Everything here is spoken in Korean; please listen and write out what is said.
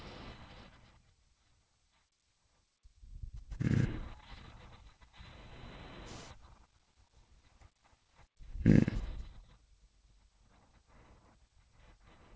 음.